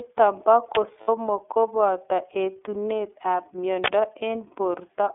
po kosomok kobotoo etunet ap miondoo eng portoo